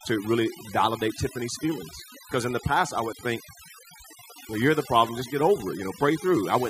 to really validate Tiffany's feelings. Because in the past, I would think, well, you're the problem, just get over it, you know, pray through. I wouldn't